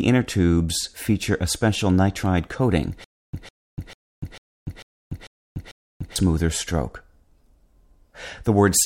inner tubes feature a special nitride coating smoother stroke. The word